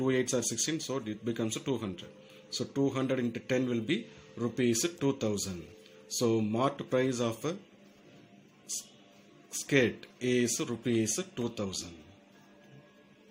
2 are 16 so it becomes 200 so 200 into 10 will be rupees 2000 so marked price of skate is rupees 2000